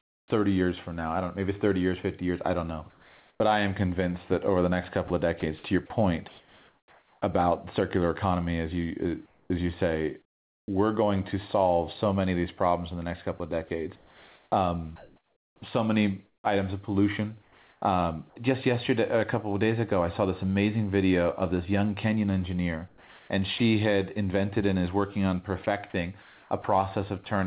30 years from now, I don't, maybe it's 30 years, 50 years, I don't know but I am convinced that over the next couple of decades, to your point about circular economy, as you as you say, we're going to solve so many of these problems in the next couple of decades. Um, so many items of pollution. Um, just yesterday, a couple of days ago, I saw this amazing video of this young Kenyan engineer, and she had invented and is working on perfecting a process of